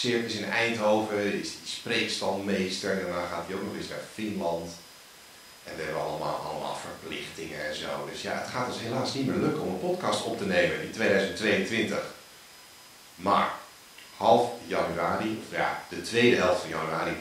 kerstcircus in Eindhoven, is die spreekstalmeester en daarna gaat hij ook nog eens naar Finland. En we hebben allemaal, allemaal verplichtingen en zo. Dus ja, het gaat ons helaas niet meer lukken om een podcast op te nemen in 2022. Maar half januari, of ja, de tweede helft van januari,